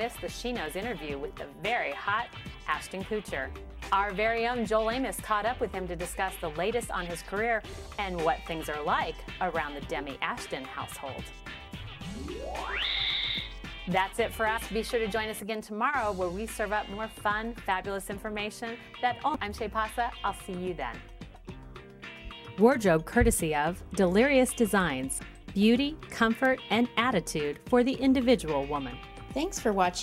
miss the She Knows interview with the very hot Ashton Kutcher. Our very own Joel Amos caught up with him to discuss the latest on his career and what things are like around the Demi Ashton household. That's it for us. Be sure to join us again tomorrow where we serve up more fun, fabulous information that I'm Shay Pausa. I'll see you then. Wardrobe courtesy of Delirious Designs. Beauty, comfort, and attitude for the individual woman. Thanks for watching